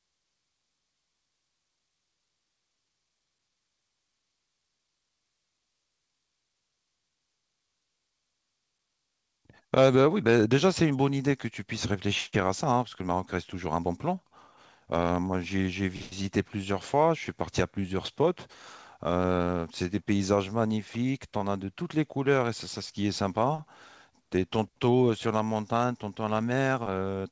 Euh, bah, oui, bah, déjà, c'est une bonne idée que tu puisses réfléchir à ça, hein, parce que le Maroc reste toujours un bon plan. Euh, moi, j'ai j'ai visité plusieurs fois, je suis parti à plusieurs spots. Euh, c'est des paysages magnifiques, t'en as de toutes les couleurs, et c'est ça ce qui est sympa. T'es tantôt euh, sur la montagne, tantôt à la mer, euh,